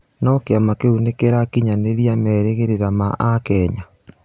No kĩama kĩu nĩkĩrakinyanĩria merigĩrĩra ma akenya?